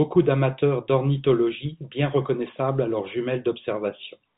beaucoup d'amateurs d'ornithologie bien reconnaissables à leurs jumelles d'observation.